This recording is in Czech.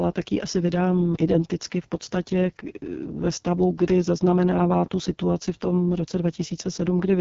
tak ji asi vydám identicky v podstatě ve stavu, kdy zaznamenává tu situaci v tom roce 2007, kdy